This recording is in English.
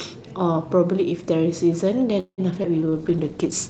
or probably if there's isn't then after that we'll bring the kids